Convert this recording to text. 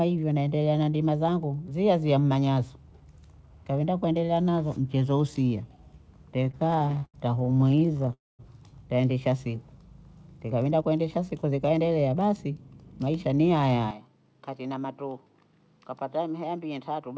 hivyo naendelea na ndima zangu ziyaziya mmanyazo, kabinda kuendelea nazo, mchezo huu sio tekaa takumuiza taendesha si. tikabinda kuendesha si siku zikaendelea basi Maisha ni hayahaya katina matuhu, kapata miheya mbiyi tatu basi washukuru